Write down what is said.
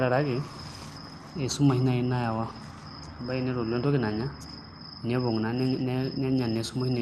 meetaraki esumash naawa ebaiki netala entoki nanya nenya naa esumash